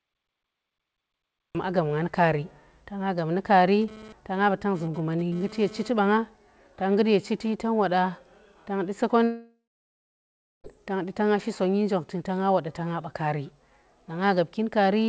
a gab ngan kaari, ta nga gab nu kaari ta nga ba tang zum guma nu nguti ye chiti ba nga tang ngut ye chiti tang woda tang du secondary tangdu tan nga shi sonyi njong tuk ta nga woda ta nga ba kaari. Na nga gab kir kaari,